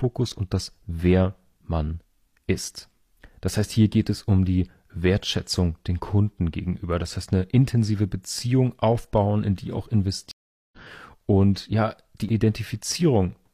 und das, wer man ist. Das heißt, hier geht es um die Wertschätzung den Kunden gegenüber. Das heißt, eine intensive Beziehung aufbauen, in die auch investieren und ja, die Identifizierung